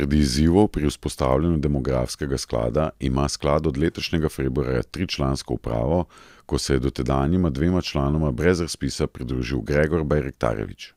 Zaradi izzivov pri vzpostavljanju demografskega sklada ima sklad od letošnjega februarja tričlansko upravo, ko se je dotedanjima dvema članoma brez razpisa pridružil Gregor Bajraktarević.